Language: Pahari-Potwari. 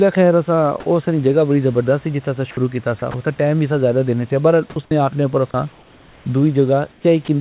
خیر اسا او اسا نی جگہ بڑی ذبردست سی جتھہ اسا شروع کیتا سااتھہ ٹئم وی اسا ذئدہ دینے سیا خیر اسنے آکھنے اپر اسا دؤئی جگہ چائی